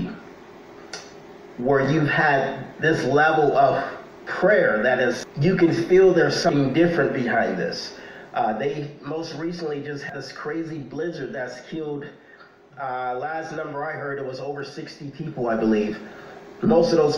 where you had this level of prayer that is, you can feel there's something different behind this. Uh, they most recently just had this crazy blizzard that's killed. Uh, last number I heard, it was over 60 people, I believe. Most of those